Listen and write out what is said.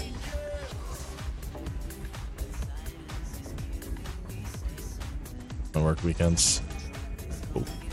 I work weekends.